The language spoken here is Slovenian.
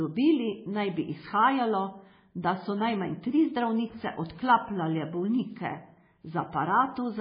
pridobili, naj bi izhajalo, da so najmanj tri zdravnice odklapljale bolnike z aparatov